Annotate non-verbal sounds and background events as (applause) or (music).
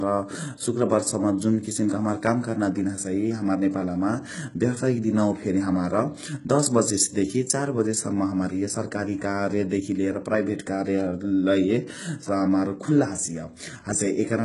सुक्रबार सम्म जुन किसिम म काम कर्ना दिन हसइ, हमार नेपाल मा बिहफइक दिनवा फेनी हमार दस बजे चार बजे सम्म, हमार इय सर्कारी कार्य देखी लेर प्राइभेट कार्य लए (noise) हमार खुल्ल हसिय । हसे एकरमा